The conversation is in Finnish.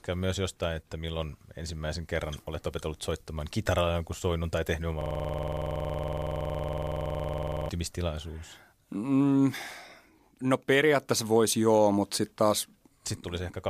myös jostain, että milloin ensimmäisen kerran olet opetellut soittamaan kitaralla jonkun soinnun tai tehnyt oman esiintymistilaisuus? Mm, no periaatteessa voisi joo, mutta sitten taas... Sitten tulisi ehkä